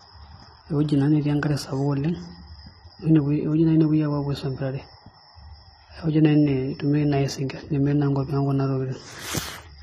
ewueji naa netii enkare sapuk ewueji oshi nepuoi aisompirare ewueji naai netumieki naai isinkirr ekuna tokitin.